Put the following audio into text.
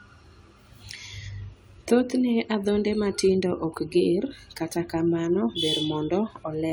Thothne adhonde matindo ok ger, kata kamano ber mondo